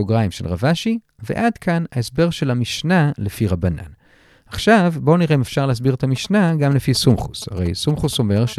הסוגריים של רב אשי, ועד כאן ההסבר של המשנה לפי רבנן. עכשיו, בואו נראה אם אפשר להסביר את המשנה גם לפי סומכוס. הרי סומכוס אומר